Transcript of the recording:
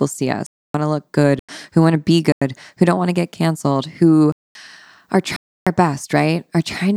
see us, want to look good, who want to be good, who don't want to get canceled, who are trying our best, right? Are trying